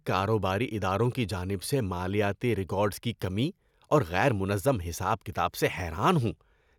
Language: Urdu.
کاروباری اداروں کی جانب سے مالیاتی ریکارڈز کی کمی اور غیر منظم حساب کتاب سے حیران ہوں